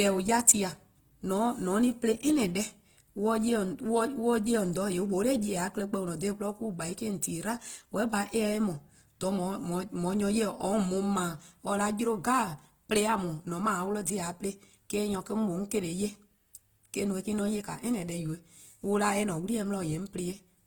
Nyor-kpalu+ :on ya-a ti :daa :mor an plo any deh :mor on 'ye dih on dha :yee' on 'da nyor-kpalu+-a klehkpeh :on :ne-a dha :gwlor an-a''gbeh+ 'o :on dhe 'dlu. why by eh se-eh :mor, :dha :on 'ye-a 'ye-dih :or 'ye-a :on bo kpa :or 'ye o 'yle deh 'jeh, plo-a :daa :mor-: 'on mor-: :a 'ye-dih :dhe :a 'ye plo eh nyor or-: 'on se-' 'ye. Eh-: no-eh :mor 'on 'ye any deh :yu beh on 'da eh :ne 'wli-eh 'di 'de 'an plo-eh eh-' 'o 'de an 'pehih